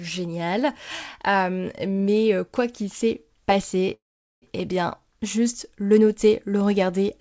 génial. Euh, mais euh, quoi qu'il s'est passé, et eh bien, juste le noter, le regarder,